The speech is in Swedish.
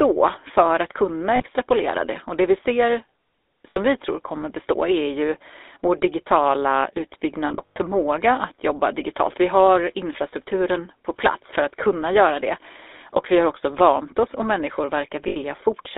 bestå för att kunna extrapolera det. Och det vi ser som vi tror kommer bestå är ju vår digitala utbyggnad och förmåga att jobba digitalt. Vi har infrastrukturen på plats för att kunna göra det. Och vi har också vant oss och människor verkar vilja fortsätta